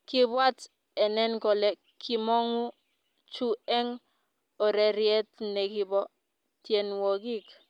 Kibwaat enen kole kimongu chu eng ureriet ne kibo tienwokik